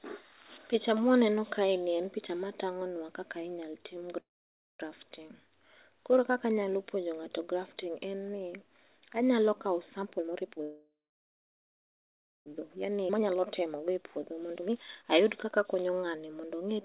Picha mwaneno kae ni en picha ma tang'onwa kaka inyalo tim grafting. Koro kaka anyalo puonjo ng'ato grafting en ni, anyalo kao sample moro e puodho. Yaani anyalo temo go e puodho mondo mi ayud kaka akonyo ng'ani mondo ong'ee